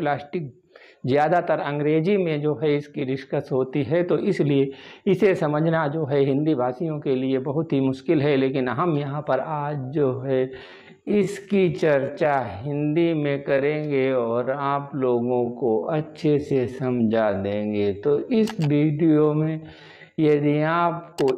microplastic ज़्यादातर अंग्रेजी में जो है इसकी डिस्कस होती है तो इसलिए इसे समझना जो है हिंदी भाषियों के लिए बहुत ही मुश्किल है लेकिन हम यहाँ पर आज जो है इसकी चर्चा हिंदी में करेंगे और आप लोगों को अच्छे से समझा देंगे तो इस वीडियो में यदि आपको